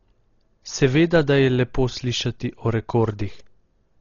Seveda, da je lepo slišati o rekordih.